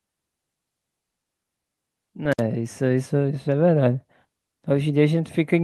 Né, isso, isso, isso é verdade. Hoje em dia a gente fica